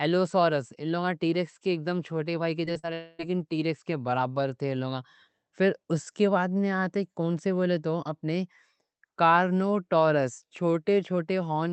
الو سورس، ان لوگا ٹی ریکس کے اکدم چھوٹے بھائی کے جیسا لیکن ٹی ریکس کے برابر تھے ان لوگا. پھر اس کے بعد میں آتے کون سے بولتے ہو اپنے کارنوٹورس، چھوٹے چھوٹے ہارن